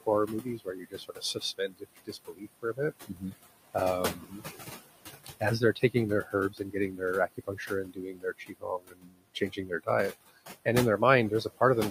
horror movies where you just sort of suspend disbelief for a minute. Mm-hmm. Um, as they're taking their herbs and getting their acupuncture and doing their qigong and changing their diet. And in their mind, there's a part of them